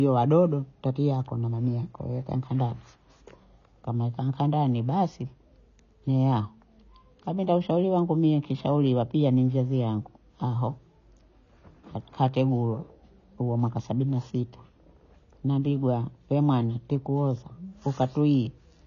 wadodo tati yako na mami yako koweka nkandani, kama nkaeka nkandani basi ne aho, kabinda ndo ushauri wangu mie kishauriwa pia na mzazi wangu aho ka- kategulo huo mwaka sabini na sita nambigwa we mwana tikuoza ukatuyie